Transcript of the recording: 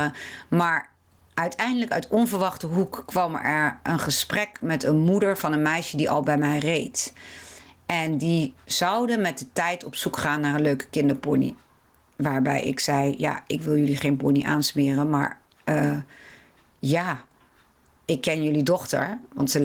Maar Uiteindelijk uit onverwachte hoek kwam er een gesprek met een moeder van een meisje die al bij mij reed. En die zouden met de tijd op zoek gaan naar een leuke kinderpony. Waarbij ik zei: Ja, ik wil jullie geen pony aansmeren, maar eh, ja, ik ken jullie dochter, want ze